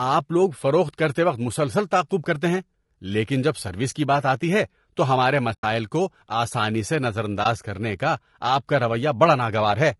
آپ لوگ فروخت کرتے وقت مسلسل تعاقب کرتے ہیں لیکن جب سروس کی بات آتی ہے تو ہمارے مسائل کو آسانی سے نظر انداز کرنے کا آپ کا رویہ بڑا ناگوار ہے۔